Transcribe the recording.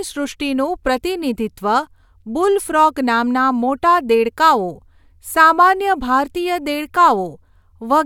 પ્રાણીસૃષ્ટિનું પ્રતિનિધિત્વ બુલફ્રોગ નામના મોટા દેડકાઓ, સામાન્ય ભારતીય દેડકોઓ,